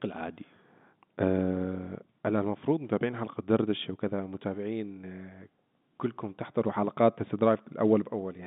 العادي آه أنا المفروض متابعين حلقة دردش وكذا متابعين آه، كلكم تحضروا حلقات تست درايف الأول بأول